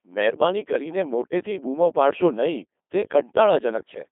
મહેરબાની કરીને મોટેથી બૂમો પાડશો નહીં, તે કંટાળાજનક છે.